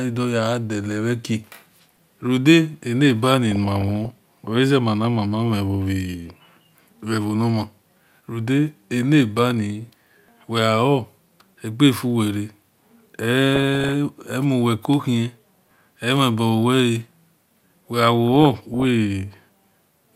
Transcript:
adoyadileveki nida-anivani-nimamu oaze manimama vnhv-ewonama udaenabani weao̠gefuwere emowekuhian enibouwea weao-wedaya